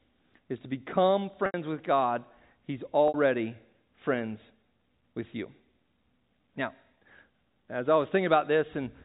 is to become friends with God. He's already friends with you. Now, as I was thinking about this, and